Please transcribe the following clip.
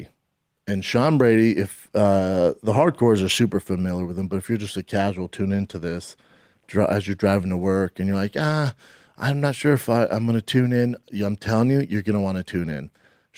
And Sean Brady, if uh, the hardcores are super familiar with him, but if you're just a casual, tune into this as you're driving to work and you're like, ah, I'm not sure if I, am going to tune in. I'm telling you, you're going to want to tune in.